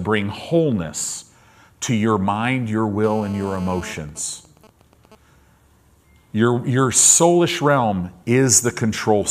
bring wholeness to your mind, your will, and your emotions. Your, your soulish realm is the control